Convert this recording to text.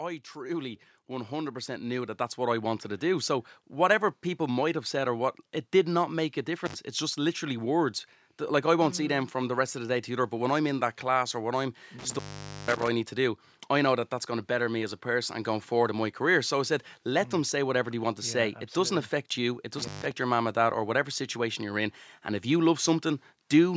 I truly 100% knew that that's what I wanted to do. So whatever people might have said or what, it did not make a difference. It's just literally words like I won't mm see them from the rest of the day to the other. But when I'm in that class or when I'm mm I need to do, I know that that's going to better me as a person and going forward in my career. So I said, let mm them say whatever they want to yeah, say. Absolutely. It doesn't affect you. It doesn't affect your mom or dad or whatever situation you're in. And if you love something, do